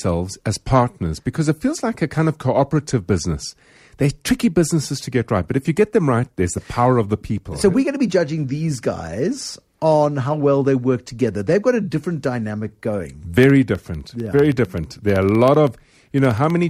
themselves as partners because it feels like a kind of cooperative business. They're tricky businesses to get right, but if you get them right, there's the power of the people. So we're going to be judging these guys on how well they work together. They've got a different dynamic going. Very different. Yeah. Very different. There are a lot of, you know, how many